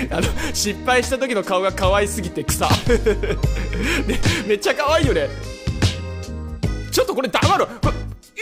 あの失敗した時の顔が可愛すぎて草 ね、めっちゃ可愛いよねちょっとこれ黙ろこ